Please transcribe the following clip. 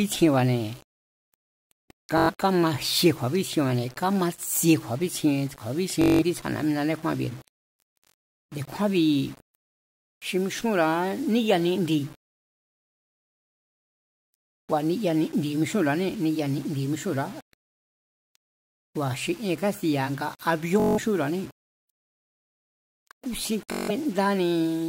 kju̱a̱bítsjienba̱ne̱, kámajie kju̱a̱bítsjinba̱ne̱ kamatsie kju̱a̱bítsjien kju̱a̱bítsjien títsjana ná'mina ndékjúanbi̱ne̱. Nde̱kjúánbi̱ xi mixúnra̱a ní'ya ni̱ndi̱, kua̱ ni'ya ni̱ndi̱ mixúnra̱anée̱, niya ni̱ndi̱ mixúnra̱á. Kua̱ xi ien kástiya̱ avíón mixúnra̱ané, kúsín kábendáni,